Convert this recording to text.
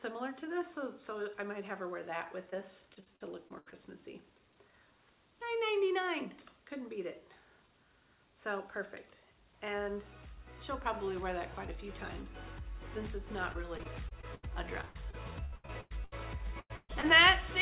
similar to this. So, so I might have her wear that with this just to look more Christmassy. $9.99, couldn't beat it. So perfect. And she'll probably wear that quite a few times since it's not really a dress. And that's